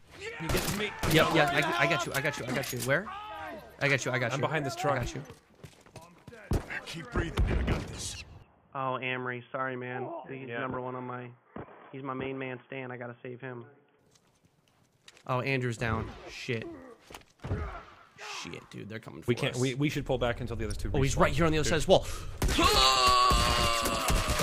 you get to me? I'm yep, yeah, I, I, got you. I got you. I got you. Where? I got you. I got you. I'm behind this truck. I got you. Keep breathing. I got this. Oh, Amory. Sorry, man. He's yeah. number one on my. He's my main man, Stan. I gotta save him. Oh, Andrew's down. Shit. Shit, dude. They're coming for we can't, us. We, we should pull back until the other two. Oh, he's right here on the other side of